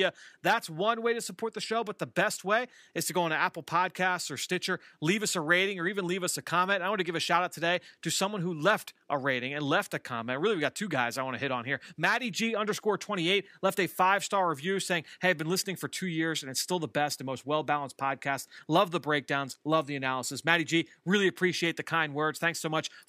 That's one way to support the show, but the best way is to go on Apple Podcasts or Stitcher, leave us a rating, or even leave us a comment. I want to give a shout out today to someone who left a rating and left a comment. Really, we got two guys I want to hit on here. Matty G underscore 28 left a five star review saying, Hey, I've been listening for two years and it's still the best and most well balanced podcast. Love the breakdowns, love the analysis. Matty G, really appreciate the kind words. Thanks so much